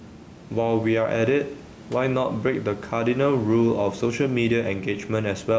while we are at IT why not break the cardinal rule of social media engagement as